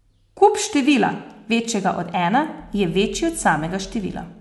Kub števila, večjega od ena, je večji od samega števila.